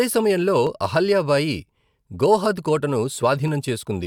సమయంలో, అహల్యా బాయి గోహద్ కోటను స్వాధీనం చేసుకుంది.